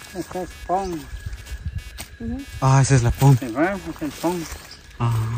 Este es Pong Ah, esa es la Pong Sí, bueno, es el Pong Ah.